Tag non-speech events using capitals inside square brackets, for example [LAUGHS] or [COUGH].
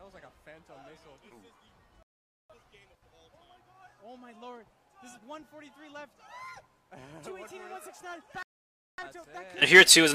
that was like a phantom missile. Oh my lord. This is 143 left. [LAUGHS] 218 and 169. Bad Here too is